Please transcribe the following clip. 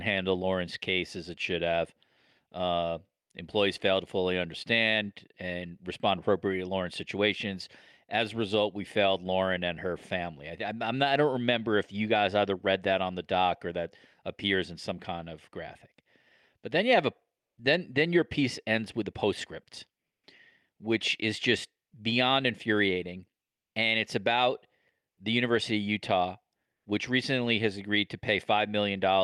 handle Lauren's case as it should have. Uh, employees fail to fully understand and respond appropriately to Lauren's situations. As a result, we failed Lauren and her family. I, am not, I don't remember if you guys either read that on the doc or that appears in some kind of graphic. But then you have a then then your piece ends with a postscript, which is just beyond infuriating, and it's about the University of Utah, which recently has agreed to pay $5 million